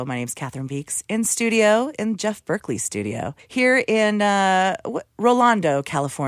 My name is Catherine Beeks in studio, in Jeff Berkeley studio here in uh, Rolando, California.